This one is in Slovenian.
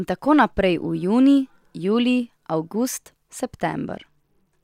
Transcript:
In tako naprej v junij, julij, avgust, september ...